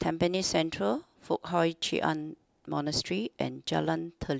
Tampines Central Foo Hai Ch'an Monastery and Jalan